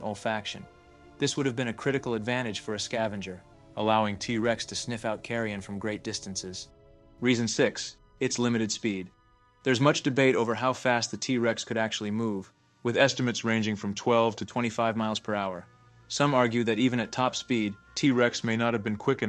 olfaction. This would have been a critical advantage for a scavenger, allowing T-Rex to sniff out carrion from great distances. Reason 6. Its limited speed. There's much debate over how fast the T-Rex could actually move, with estimates ranging from 12 to 25 miles per hour. Some argue that even at top speed, T-Rex may not have been quick